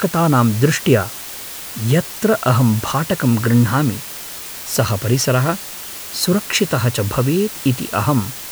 आवश्यकतानां दृष्ट्या, यत्र अहं भाटकं गृह्णामि सः परिसरः सुरक्षितः च भवेत् इति अहं